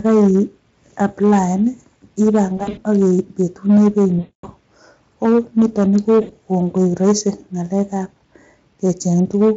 kaiaplayan ii, ipangan ak keit betut neb nitoni ko kongoek rahisi ngalekab kecheng tuguk